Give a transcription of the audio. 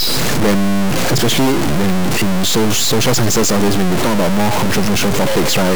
when especially when in soc~ social sciences all these when you talk about more controversial topics right